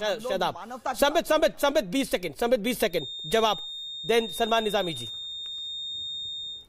शायद आप संबित संबित संबित बीस सेकंड संबित बीस सेकेंड जवाब देन सलमान निजामी जी